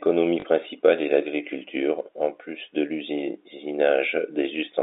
L'économie principale est l'agriculture, en plus de l'usinage des